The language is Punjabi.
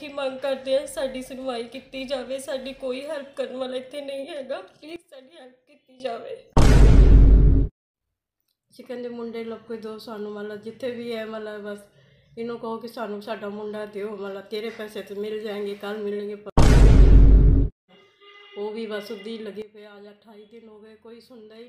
ਇਹੀ ਮੰਗ ਕਰਦੇ ਹਾਂ ਸਾਡੀ ਸੁਣਵਾਈ ਕੀਤੀ ਜਾਵੇ ਸਾਡੀ ਕੋਈ ਹੈਲਪ ਕਰਨ ਵਾਲਾ ਇੱਥੇ ਨਹੀਂ ਹੈਗਾ ਪਲੀਜ਼ ਸਾਡੀ ਹੈਲਪ ਕੀਤੀ ਜਾਵੇ ਚਿਕਨ ਦੇ ਮੁੰਡੇ ਲੱਭ ਕੋਈ ਦੋ ਸਾਨੂੰ ਮਤਲਬ ਜਿੱਥੇ ਵੀ ਹੈ ਮਤਲਬ ਬਸ ਇਹਨੂੰ ਕਹੋ ਕਿ ਸਾਨੂੰ ਸਾਡਾ ਮੁੰਡਾ ਦਿਓ ਮਤਲਬ ਤੇਰੇ ਪੈਸੇ ਤੇ ਮਿਲ ਜਾਣਗੇ ਕੱਲ ਮਿਲਣਗੇ ਉਹ ਵੀ ਬਸ ਉਦੀ ਲੱਗੇ ਪਏ ਆ 28 ਦਿਨ ਹੋ ਗਏ ਕੋਈ ਸੁਣਦਾ ਹੀ